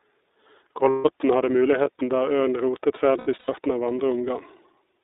Kolbotn hadde muligheten da Ørn rotet fælt i starten av 2. omgang.